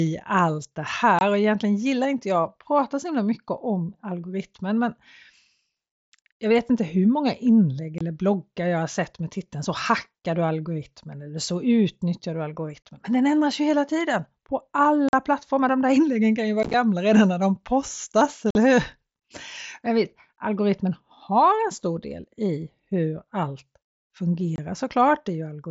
allt det här. Och egentligen gillar inte jag att prata så himla mycket om algoritmen, men jag vet inte hur många inlägg eller bloggar jag har sett med titeln så hackar du algoritmen eller så utnyttjar du algoritmen. Men den ändras ju hela tiden på alla plattformar. De där inläggen kan ju vara gamla redan när de postas, eller hur? Jag vet, algoritmen har en stor del i hur allt fungerar såklart. Det är ju